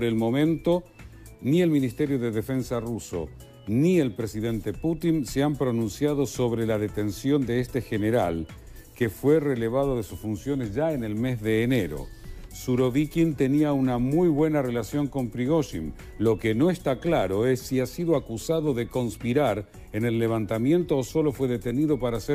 el momento, ni el Ministerio de Defensa ruso ni el presidente Putin se han pronunciado sobre la detención de este general, que fue relevado de sus funciones ya en el mes de enero. Surovikin tenía una muy buena relación con Prigozhin. Lo que no está claro es si ha sido acusado de conspirar en el levantamiento o solo fue detenido para ser